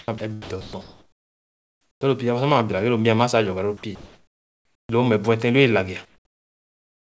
sah m̃ ep zii dɔ tɔn. Sor lõ pie ãmã, sor mãã birà ghe ló mia mããn sah yɔgara lõ pie loomeh buetẽn lõõ e’ lagea,